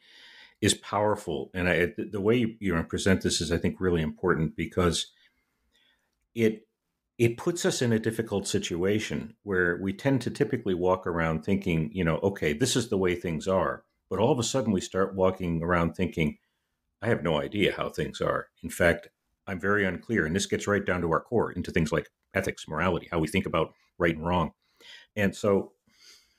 is powerful. And I, the way you, you know, present this is, I think, really important because it it puts us in a difficult situation where we tend to typically walk around thinking, you know, okay, this is the way things are. But all of a sudden, we start walking around thinking, I have no idea how things are. In fact, I'm very unclear. And this gets right down to our core into things like ethics, morality, how we think about right and wrong. And so,